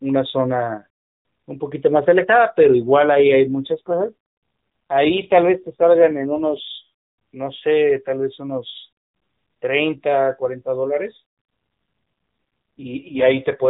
una zona un poquito más alejada, pero igual ahí hay muchas cosas, ahí tal vez te salgan en unos, no sé, tal vez unos 30 40 dólares. Y, y ahí te puedes